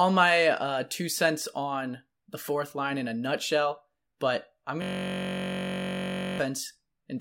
my uh, two cents on the fourth line in a nutshell. But I'm gonna offense